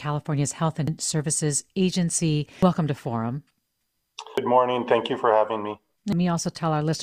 California's Health and Human Services Agency. Welcome to Forum. Good morning. Thank you for having me. me also tell our listeners